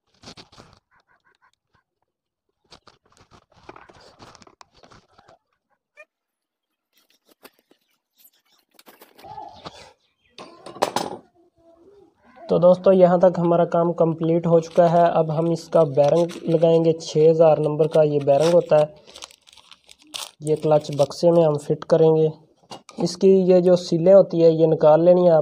तो दोस्तों यहाँ तक हमारा काम कंप्लीट हो चुका है अब हम इसका बैरंग लगाएंगे छः हज़ार नंबर का ये बैरंग होता है ये क्लच बक्से में हम फिट करेंगे इसकी ये जो सिलें होती है ये निकाल लेनी है